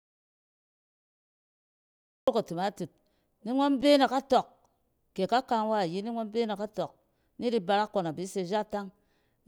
ngↄn be na katↄk ke ka kanwa ayi ni ngↄn be na katↄk ni di